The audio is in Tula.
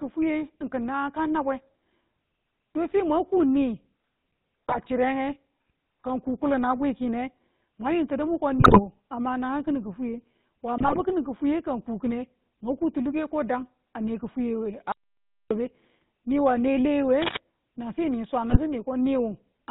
ng kin nangang kang nabwen finu mwang kuun niia chirenge ka ng ko nii a chire nge ka ng ku kulin a bwikiye mwan yintinu muko niwu a ma nangang ki ni kifwiye wu a mabu kini